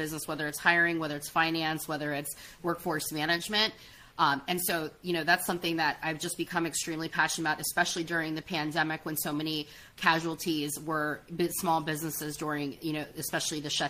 business, whether it's hiring, whether it's finance, whether it's workforce management. Um, and so, you know, that's something that I've just become extremely passionate about, especially during the pandemic when so many casualties were small businesses during, you know, especially the